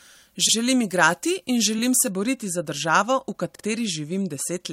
Želim igrati in želim se boriti za državo, v kateri živim deset